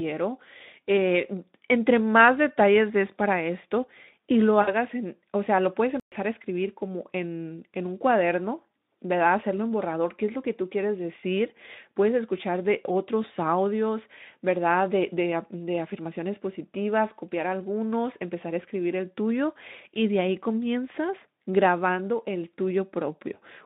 quiero. Eh, entre más detalles des para esto y lo hagas en, o sea, lo puedes empezar a escribir como en, en un cuaderno, ¿verdad? Hacerlo en borrador, qué es lo que tú quieres decir. Puedes escuchar de otros audios, ¿verdad? De, de, de, afirmaciones positivas, copiar algunos, empezar a escribir el tuyo y de ahí comienzas grabando el tuyo propio.